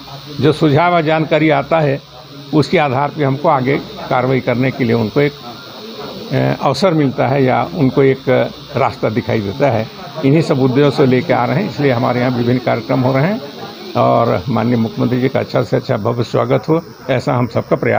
जो सुझाव और जानकारी आता है उसके आधार पर हमको आगे कार्रवाई करने के लिए उनको एक अवसर मिलता है या उनको एक रास्ता दिखाई देता है इन्हीं सब मुद्दों से लेकर आ रहे हैं इसलिए हमारे यहाँ विभिन्न कार्यक्रम हो रहे हैं और माननीय मुख्यमंत्री जी का अच्छा से अच्छा भव्य स्वागत हो ऐसा हम सबका प्रयास